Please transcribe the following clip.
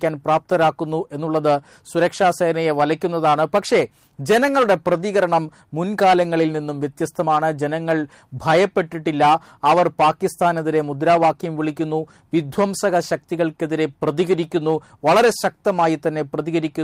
പ്രാപ്തരാക്കുന്നു എന്നുള്ളത് സുരക്ഷാ സേനയെ വലയ്ക്കുന്നതാണ് പക്ഷേ ജനങ്ങളുടെ പ്രതികരണം മുൻകാലങ്ങളിൽ നിന്നും വ്യത്യസ്തമാണ് ജനങ്ങൾ ഭയപ്പെട്ടിട്ടില്ല അവർ പാകിസ്ഥാനെതിരെ മുദ്രാവാക്യം വിളിക്കുന്നു വിധ്വംസക ശക്തികൾക്കെതിരെ പ്രതികരിക്കുന്നു വളരെ ശക്തമായി തന്നെ പ്രതികരിക്കുന്നു